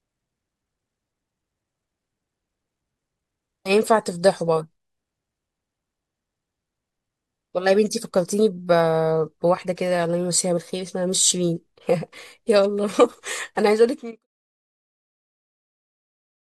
ينفع تفضحه برضه والله يا بنتي فكرتيني ب... بواحدة كده الله يمسيها بالخير اسمها مش شيرين يا الله انا عايزه اقول لك من كتر الخوف